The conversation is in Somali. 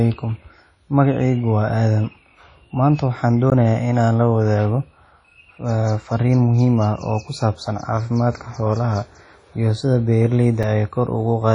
calaykum. Magacaygu waaadam, maanta waxaan doonayaa inaan la wadaago farriin muhiim ah oo ku saabsan caafimaadka xoolaha iyo sida beeraleyda ay kor ugu